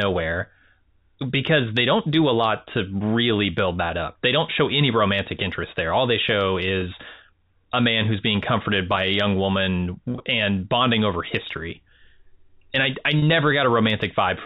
nowhere because they don't do a lot to really build that up. They don't show any romantic interest there. All they show is a man who's being comforted by a young woman and bonding over history. And I, I never got a romantic vibe